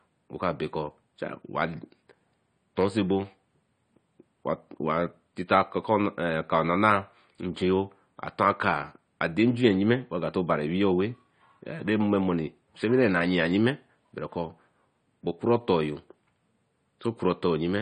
rakabakor tonsabo wa tita atonka dein nji yime gwen tay obari weeye owee, ray memomoni nsewine ba yeyan yime broker okuro-otoryo. Okura otoryime